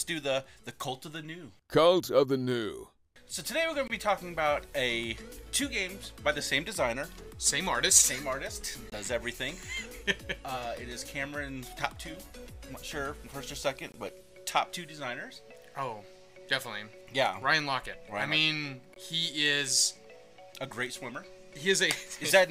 do the the cult of the new. Cult of the new. So today we're going to be talking about a two games by the same designer, same artist, same artist does everything. uh, it is Cameron's top two. I'm not sure first or second, but top two designers. Oh, definitely. Yeah, Ryan Laukat. Ryan I Laukat. mean, he is a great swimmer. He is a. is that